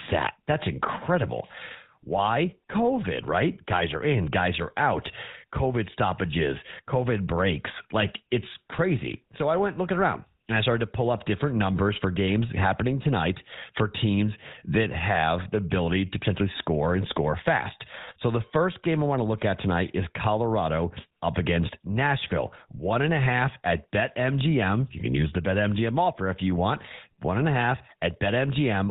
stat? That's incredible. Why? COVID, right? Guys are in, guys are out, COVID stoppages, COVID breaks. Like it's crazy. So I went looking around. And I started to pull up different numbers for games happening tonight for teams that have the ability to potentially score and score fast. So the first game I want to look at tonight is Colorado up against Nashville. One and a half at BetMGM. You can use the BetMGM offer if you want. One and a half at BetMGM